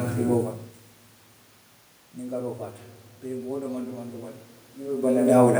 ke firigoo kono. Niŋ karoo faata. ka wo doomaŋ doomaŋ domo le; niŋ wo be baŋ na daa woo